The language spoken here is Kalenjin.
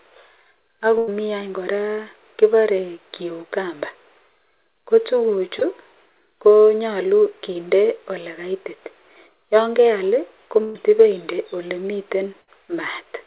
akomiany koraa kibare cucumber kotuguk Chu konyalu kende olekaitit yangeyal iwe inde olemiten mat